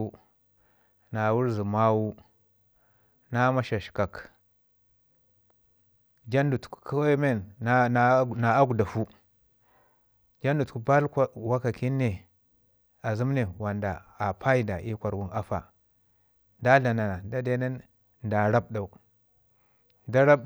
na wurzu ma'u na mashiskak jandu tuka kawai men na- na- na akdafu jam tuku baal wakakin ne azəm ni wanda a paida i kwargun afa. Nda dlam nan da de nin nda rapdau. Da rabdu